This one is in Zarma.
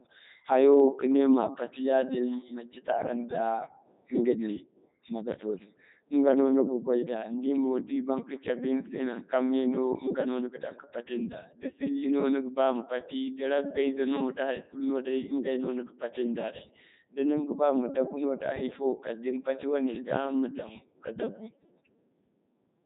hayo kane ma pati yaadin, manci tare nda ɲga din magaso din. Ɲga no ni ga goy da ni di mo da i ban ka cabe ni se naŋkaŋ mey no ni ga daŋ ka pati nda. Da sillo no ni ga ba ma pati, da ragga ize no da haikulu no day, ɲgay no ni ga pati nda day da ni ga ba ma dabu no da hay'fo kala da ni pati wane ga ma daŋ ka dabu.